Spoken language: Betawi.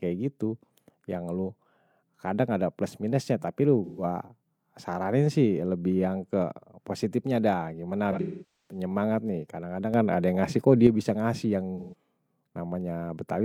kayak gitu. Yang lu kadang ada plus minusnya, tapi lu gua saranin sih, lebih yang ke positifnya dah, gimana biar jadi penyemangat nih. Kadang-kadang kan ada yang ngasih, kok dia bisa ngasih yang namanya betawi